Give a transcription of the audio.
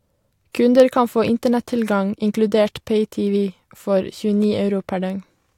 Kunder kan få internett-tilgang inkludert pay-tv for 29 euro per døgn.